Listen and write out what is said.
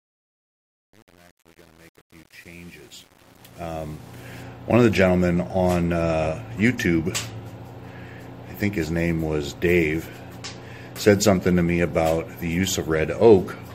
uh, I think I'm actually going to make a few changes. Um, one of the gentlemen on uh, YouTube, I think his name was Dave, said something to me about the use of red oak